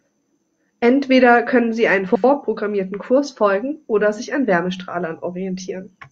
Entweder können sie einem vorprogrammierten Kurs folgen oder sich an Wärmestrahlern orientieren.